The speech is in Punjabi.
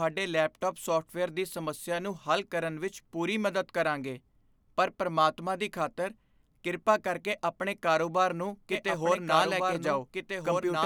ਤੁਹਾਡੇ ਲੈਪਟਾਪ ਸਾਫਟਵੇਅਰ ਦੀ ਸਮੱਸਿਆ ਨੂੰ ਹੱਲ ਕਰਨ ਵਿੱਚ ਪੂਰੀ ਮਦਦ ਕਰਾਂਗੇ ਪਰ ਪ੍ਰਮਾਤਮਾ ਦੀ ਖ਼ਾਤਰ, ਕਿਰਪਾ ਕਰਕੇ ਆਪਣੇ ਕਾਰੋਬਾਰ ਨੂੰ ਕਿਤੇ ਹੋਰ ਨਾ ਲੈ ਕੇ ਜਾਓ ਕੰਪਿਊਟਰ